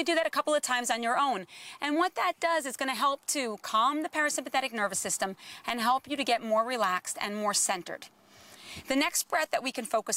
could do that a couple of times on your own. And what that does is gonna help to calm the parasympathetic nervous system and help you to get more relaxed and more centered. The next breath that we can focus